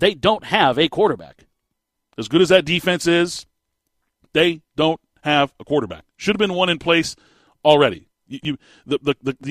they don't have a quarterback. As good as that defense is, they don't have a quarterback. Should have been one in place already. You, you, the, the,